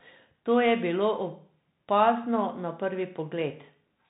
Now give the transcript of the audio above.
To je bilo opazno na prvi pogled.